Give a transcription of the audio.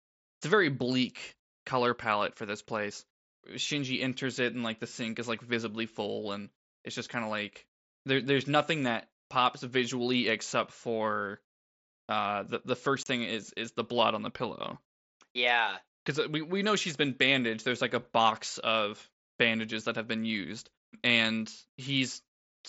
it's a very bleak color palette for this place. Shinji enters it and like the sink is like visibly full, and it's just kind of like there there's nothing that pops visually except for uh the the first thing is is the blood on the pillow. Yeah. Cuz uh, we we know she's been bandaged. There's like a box of bandages that have been used and he's